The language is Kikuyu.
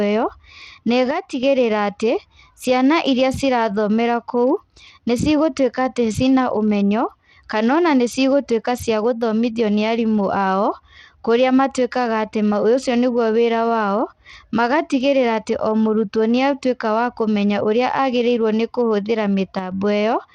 ĩyo. Na ĩgatigĩrĩra atĩ, ciana irĩa cirathomera kũu, nĩ cigũtuĩka atĩ cina ũmenyo, kana ona cigũtuĩka cia gũthomithio nĩ aarimũ ao, kũrĩa matuĩkaga atĩ ũcio nĩguo wĩra wao. Magatigĩrĩra atĩ o mũrutwo nĩ atuĩka wa kũmenya ũrĩa agĩrĩirwo nĩ kũhũthĩra mĩtambo ĩyo.